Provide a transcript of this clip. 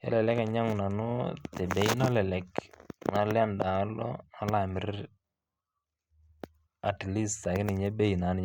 ainyiang'u nanu tee bei nalelek nalo edalo nalo ainyiang'u atleast